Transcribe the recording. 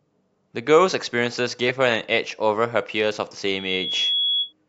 the girl's experiences gave her an edge over her peers of the same age